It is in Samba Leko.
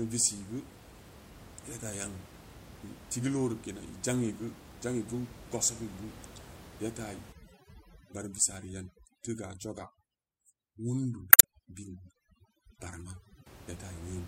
visi'i geu ida ta yan tigeulu ori kenan i jangi geu ijang i vugu gossok geu data barum visari yan tega jogo wun du biin baruma data yeen